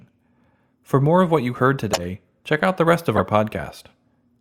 For more of what you heard today, check out the rest of our podcast.